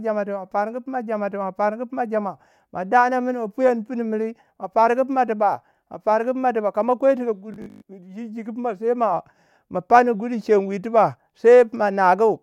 fargu fina jama ma dama miri ma fuyan funu miri bur margufina jama tiba ma fargu fina tiba ka ma kwai cika ji jigu fina ma farnu gundu chemwi funa naga